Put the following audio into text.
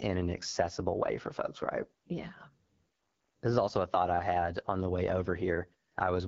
in an accessible way for folks, right? Yeah. This is also a thought I had on the way over here. I was